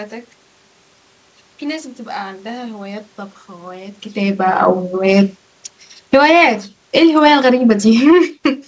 بتاعتك؟ في ناس بتبقى عندها هوايات طبخ، هوايات كتابة أو هوايات هوايات، إيه الهواية الغريبة دي؟